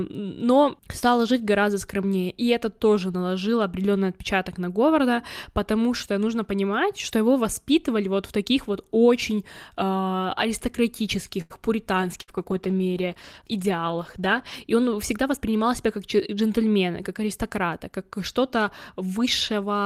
но стала жить гораздо скромнее, и это тоже наложило определенный отпечаток на Говарда, потому что нужно понимать, что его воспитывали вот в таких вот очень э, а, аристократичных романтических, пуританских в какой-то мере идеалах, да, и он всегда воспринимал себя как джентльмена, как аристократа, как что-то высшего